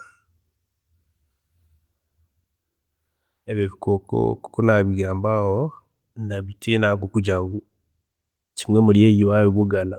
ebyo bikooko nkoku nabikugambaho ndabitiina munonga habwokugira ngu kimwe hari ebyo wakibugana